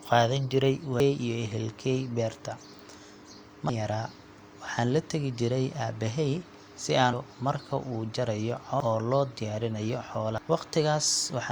qaadan jiray iyo ehelkey beerta. yaraa, waxaan la tegi jiray aabbahay si aan marka uu jarayo cawska oo loo diyaarinayo xoolaha. Waqtigaas waxaan